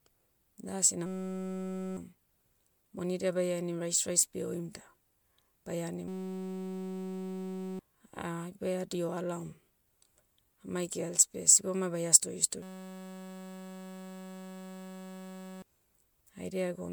da sinamai monidia baia henim rais rais behoim da, baia animu. baia diho alaom, amai gels beh sibomai baia story story. Haidia egoum